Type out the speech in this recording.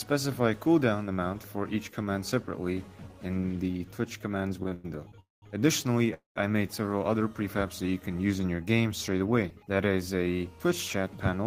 specify a cooldown amount for each command separately in the Twitch commands window. Additionally, I made several other prefabs that you can use in your game straight away. That is a Twitch chat panel